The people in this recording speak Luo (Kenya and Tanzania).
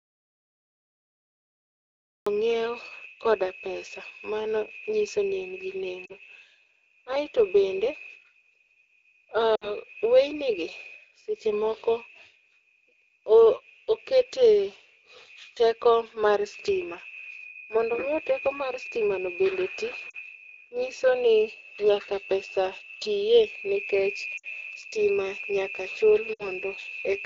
ong'iew koda pesa, mano nyiso ne e gi nengo. Aeto to bende, weyni gi seche moko okete teko mar stima. Mondo miyo teko mar stima no bende ti, ng'iso ni nyaka pesa tiye nikech stima nyaka chul mondo eka